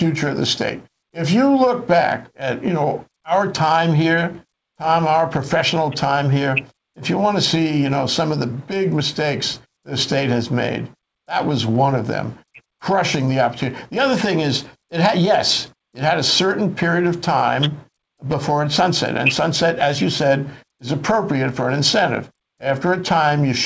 future of the state. If you look back at, you know, our time here, Tom, our professional time here, if you want to see, you know, some of the big mistakes the state has made, that was one of them, crushing the opportunity. The other thing is, it had, yes, it had a certain period of time before it sunset. And sunset, as you said, is appropriate for an incentive. After a time, you